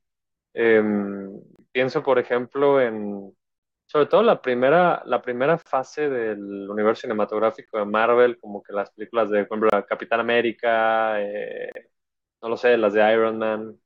em, pienso, por ejemplo, en sobre todo la primera, la primera fase del universo cinematográfico de Marvel, como que las películas de, por ejemplo, la Capitán América, eh, no lo sé, las de Iron Man,